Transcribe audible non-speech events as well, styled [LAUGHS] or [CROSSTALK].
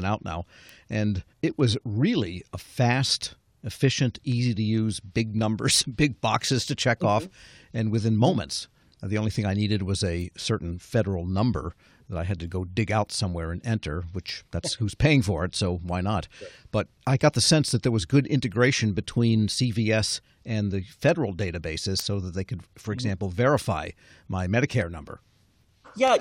out now. And it was really a fast, efficient, easy to use, big numbers, [LAUGHS] big boxes to check mm-hmm. off, and within moments. Uh, the only thing I needed was a certain federal number that I had to go dig out somewhere and enter, which that's [LAUGHS] who's paying for it, so why not? But I got the sense that there was good integration between CVS and the federal databases so that they could, for mm-hmm. example, verify my Medicare number yeah,